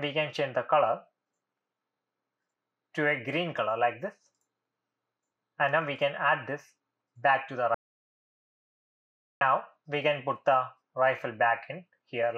we can change the color to a green color like this. And now we can add this back to the now we can put the rifle back in here